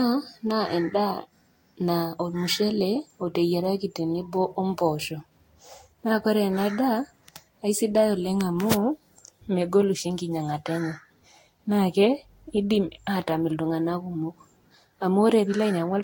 na endaa ornushele oteyieraki tenebo ompoosho na ore enadaa kesidai oleng amu megol oshi enkinyangata enye na keidim atangam ltunganak kumok amu ore pilo ainepu